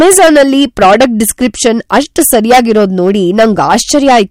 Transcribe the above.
ಅಮೆಜಾ಼ನಲ್ಲಿ product descriptions ಅಷ್ಟ ಸರ್ಯಾಗಿರೋದ್ ನೋಡಿ ನಂಗ್ ಆಶ್ಚರ್ಯ ಆಯ್ತು.